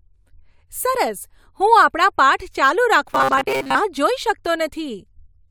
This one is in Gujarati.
સરસ! હું આપણા પાઠ ચાલુ રાખવા માટે રાહ જોઈ શકતો નથી.